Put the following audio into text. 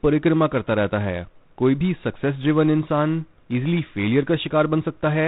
परिक्रमा करता रहता है कोई भी सक्सेस ड्रिवन इंसान इजिली फेलियर का शिकार बन सकता है